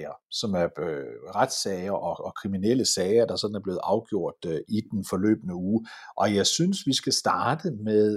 som er øh, retssager og, og kriminelle sager, der sådan er blevet afgjort øh, i den forløbende uge. Og jeg synes, vi skal starte med,